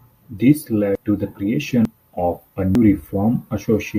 This led to the creation of a new "Reform Association